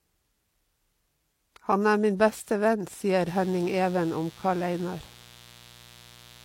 - Han er min beste venn, sier Henning-Even om Karl-Einar.